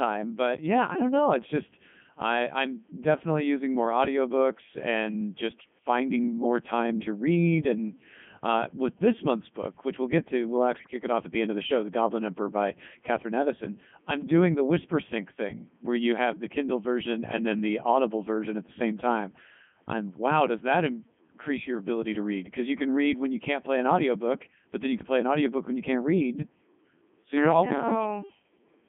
time, but yeah, I don't know. It's just I, I'm definitely using more audiobooks and just finding more time to read. And uh, with this month's book, which we'll get to, we'll actually kick it off at the end of the show, The Goblin Emperor by Catherine Addison. I'm doing the Whispersync thing where you have the Kindle version and then the Audible version at the same time. And wow, does that increase your ability to read because you can read when you can't play an audiobook, but then you can play an audiobook when you can't read. So you're I always know. reading.